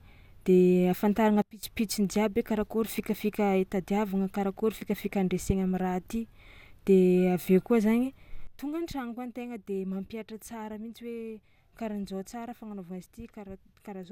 de ahafantarana pisopitsony jiaby hoe karakôry fikafika itadiavagna, karakôry fikafika andresegna am'raha ty de avy koa zagny tonga an-tragno koa an-tegna de mampihatra tsara mihitsy hoe karaha an-jao tsara fagnanaovana izy ty kara- karaha